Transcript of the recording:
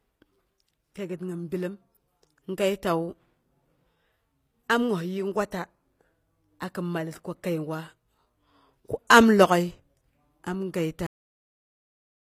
kəigət gin bilomu kəigət gin bilom gəitawu, an osyiii gwatana akin mallet, ko ko kəigwa ko am lohyii am gəita,